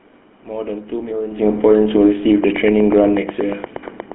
more than two million Singaporeans will receive the training grant next year